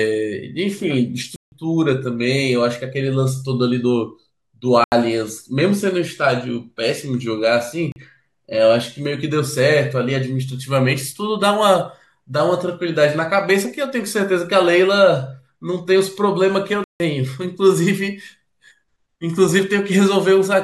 enfim, estrutura também. Eu acho que aquele lance todo ali do, do Allianz, mesmo sendo um estádio péssimo de jogar assim, é, eu acho que meio que deu certo ali administrativamente. Isso tudo dá uma, dá uma tranquilidade na cabeça que eu tenho certeza que a Leila não tem os problemas que eu tenho. Inclusive, inclusive tenho que resolver uns aqui,